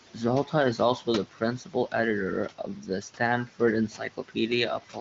Zalta is also the Principal Editor of the "Stanford Encyclopedia of